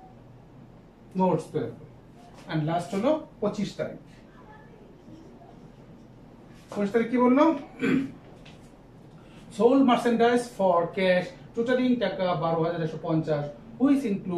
notes তৈরি and last হলো পঁচিশ তারিখ পঁচিশ তারিখ কি বললো sold merchandise for cash totaling টাকা বারো হাজার একশো পঞ্চাশ হুইচ ইনক্লুডস